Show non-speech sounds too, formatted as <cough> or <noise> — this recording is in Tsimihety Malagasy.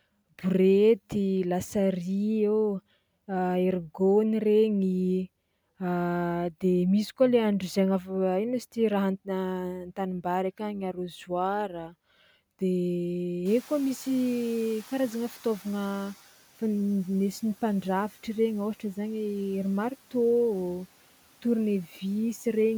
borety, lasaria ô, <hesitation> ery gôny regny, <hesitation> de misy koa le andrizagnavo a ino izy ty raha an- an-tanimbary akagny arrosoir a; de eo koa misy karazagna fitaovagna fan- nesin'ny mpandrafitra regny ôhatra zany ery marteau, tounevis